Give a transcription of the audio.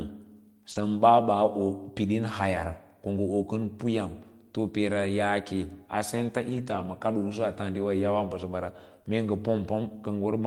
an basbas a hoo pidin hayar ko nga bokan puyan to peera yaake a senta ita ma kadoo usu a taa diwa i yawa basaba ra mee nga pom pom ka nga war